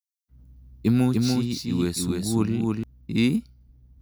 Imuchi iwe sukul ii?